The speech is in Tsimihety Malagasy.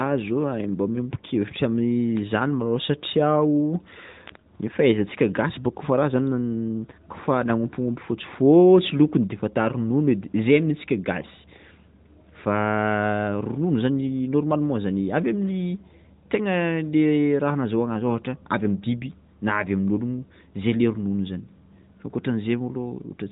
zao ai mbô miombon-kevitry amin'ny zany malôha satria o ny fahaizantsika gasy boka kaofa raha zany n- kaofa nagnompignompy fôtsifôtsy lokony de fa ata ronono edy, zay amin'ny antsika gasy fa ronono zany normalement zany avy amin'ny tegna le raha nahazahoàgna azy ôhatra avy am'biby na avy amin'ôlogno zay le ronono zany fa ankoatran'zay malôha ohatran'ny